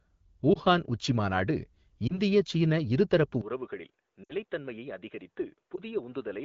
Wuhan உச்சிமாநாடு இந்திய சீன இருதரப்பு உறவுகளில் நிலைத்தன்மையை அதிகரித்து, புதிய உந்துதலை